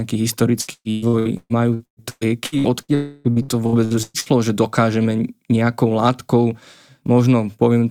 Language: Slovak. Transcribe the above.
nejaký historický vývoj majú tieto lieky, odkiaľ by to vôbec zišlo, že dokážeme nejakou látkou, možno poviem